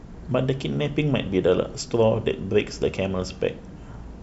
but the kidnapping might be the straw that breaks the camel's back